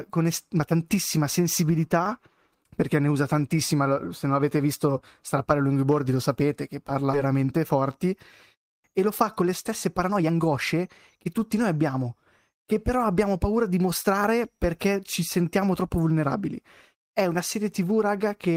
con est- tantissima sensibilità, perché ne usa tantissima. Se non avete visto Strappare lungo i bordi, lo sapete che parla veramente forti e lo fa con le stesse paranoie e angosce che tutti noi abbiamo, che però abbiamo paura di mostrare perché ci sentiamo troppo vulnerabili. È una serie TV, raga, che